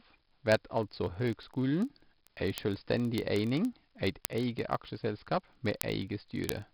av vert altså høgskulen ei sjølvstendig eining, eit eige aksjeselskap med eige styre.